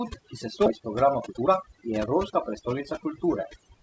ki se iz programa Kultura, je Evropska prestolnica kulture.